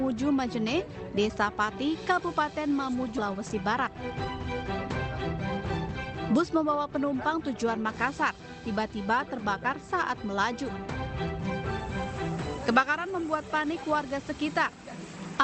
Majene, Desa Pati, Kabupaten Mamuju, Sulawesi Barat. Bus membawa penumpang tujuan Makassar tiba-tiba terbakar saat melaju. Kebakaran membuat panik warga sekitar.